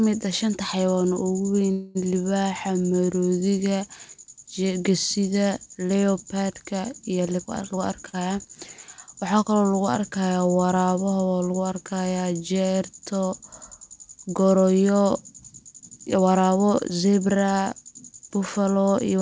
kamid ah shanta xawayanod ona ogu weyn, liibaxa, maroodiga iyo gesida, leobadka iyo loga arkaya, waxa kale oo lugu arkaya waraabaha waa lugu arkaya, jerta, goroyo, waraabo, zebra, buffalo iyo